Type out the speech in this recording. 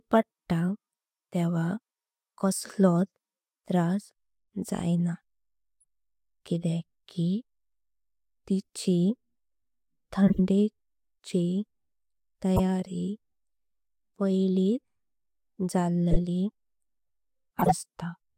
पाडता तेव्हा कसलों त्रास जायना किदेक कि। तिची थांदेची तयारी पायलित जल्ली असता।